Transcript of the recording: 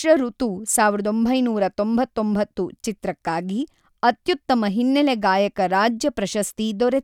ವರ್ಷಋತು ಸಾವಿರದ ಒಂಬೈನೂರ ತೊಂಬತ್ತೊಂಬತ್ತು ಚಿತ್ರಕ್ಕಾಗಿ ಅತ್ಯುತ್ತಮ ಹಿನ್ನೆಲೆ ಗಾಯಕ ರಾಜ್ಯ ಪ್ರಶಸ್ತಿ